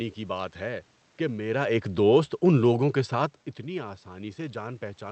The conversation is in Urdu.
کی بات ہے کہ میرا ایک دوست ان لوگوں کے ساتھ اتنی آسانی سے جان پہچان